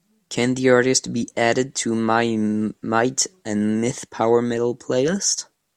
Can the artist be added to my Might and Myth Power Metal playlist?